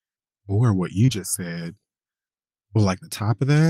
or what you just said with like the top of that